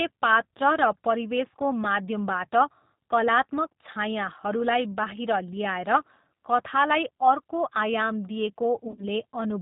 पात्र र परिवेशको माध्यमबाट कलात्मक छायाहरूलाई बाहिर ल्याएर कथालाई अर्को आयाम दिएको उनले